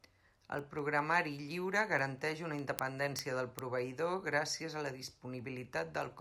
El programari lliure garanteix una independència del proveïdor gràcies a la disponibilitat del